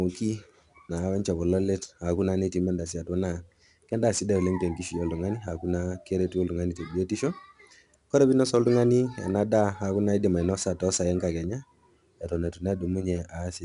smokie naa wenchopololet aaku naa netii mandazi atua naa kendaa sidai oleng' tenkishui oltumg'ani keretu oltung'ani tebiotisho. Ore peinos oltung'ani ena daa toosai enkakenya eton eitu naa edumunye aas